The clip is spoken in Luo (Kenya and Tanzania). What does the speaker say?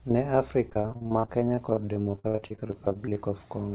Ne Afrika, ma Kenya kod Democratic Republic of Congo